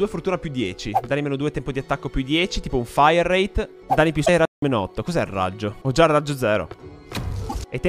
2, fortuna più 10. Danni meno 2, tempo di attacco più 10. Tipo un fire rate. Danni più 6, raggio meno 8. Cos'è il raggio? Ho già il raggio 0. E